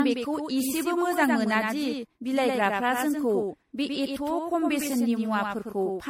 आं बेखौ इसेबो मोजां मोना दि बिलाइग्राफ्रा जोंखौ बे एथ' खम बेसेननि मुवाफोरखौ